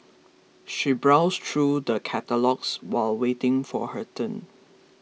she browsed through the catalogues while waiting for her turn